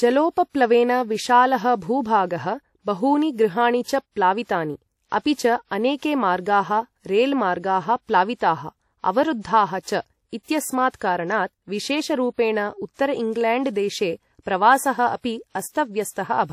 जलोपप्लवेन विशालः भूभागः, बहूनि गृहाणि च प्लावितानि, अपि च अनेके मार्गाः, रेलमार्गाः प्लाविताः अवरुद्धाः च इत्यस्मात् कारणात् विशेषरूपेण उत्तर इङ्ग्लैण्ड्देशे प्रवासः अपि अस्तव्यस्तः